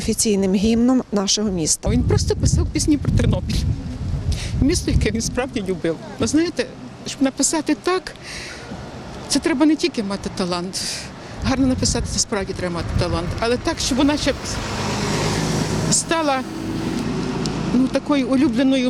неофіційним гімном нашого міста. Він просто писав пісні про Тернопіль, місто, яке він справді любив. Ви знаєте, щоб написати так, це треба не тільки мати талант. Гарно написати це справді треба мати талант, але так, щоб вона ще стала ну, такою улюбленою